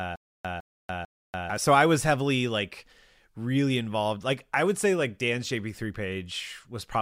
uh, so I was heavily like really involved. Like I would say like Dan's JP3 page was probably